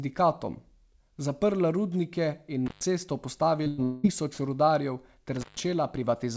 sindikatom, zaprla rudnike in cesto postavila na tisoče rudarjev ter začela